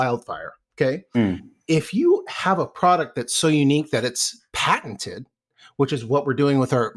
wildfire. Okay. Mm. If you have a product that's so unique that it's patented, which is what we're doing with our